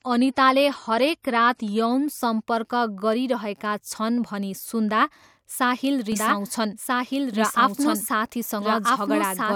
अनिताले हरेक रात यौन सम्पर्क गरिरहेका छन् भनी सुन्दा साहिल रिसाउँछन् र आफ्नो साथीसँग झगडा